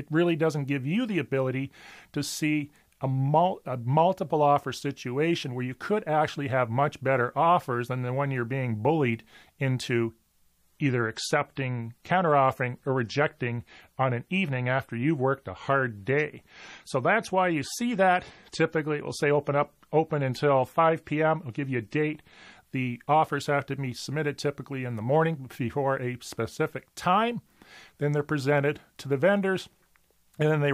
it really doesn't give you the ability to see a, mul- a, multiple offer situation where you could actually have much better offers than the one you're being bullied into either accepting, counteroffering, or rejecting on an evening after you've worked a hard day. So that's why you see that. Typically, it will say open up, open until 5 p.m. It'll give you a date. The offers have to be submitted typically in the morning before a specific time. Then they're presented to the vendors and then they